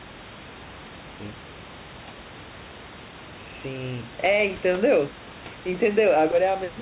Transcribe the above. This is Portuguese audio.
Sim. Sim, é, entendeu? Entendeu? Agora é a mesma